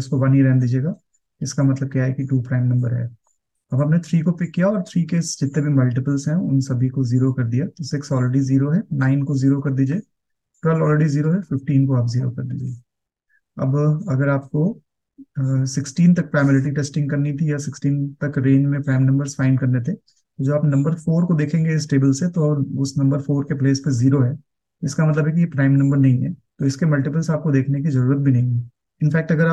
को वन ही रहने दीजिएगा इसका मतलब क्या है कि टू प्राइम नंबर है अब हमने थ्री को पिक किया और थ्री के जितने भी मल्टीपल्स हैं उन सभी को जीरो कर दिया तो सिक्स ऑलरेडी जीरो है नाइन को जीरो कर दीजिए ट्वेल्व ऑलरेडी जीरो है फिफ्टीन को आप जीरो कर दीजिए अब अगर आपको सिक्सटीन uh, तक प्राइमरिटी टेस्टिंग करनी थी या सिक्सटीन तक रेंज में प्राइम नंबर्स फाइंड करने थे तो जो आप नंबर फोर को देखेंगे इस टेबल से तो उस नंबर फोर के प्लेस पे जीरो है इसका मतलब है कि ये प्राइम नंबर नहीं है तो इसके मल्टीपल्स आपको देखने की जरूरत भी नहीं है इनफैक्ट अगर